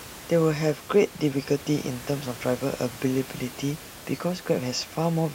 they will have great difficulty in terms of driver availability because grab has far more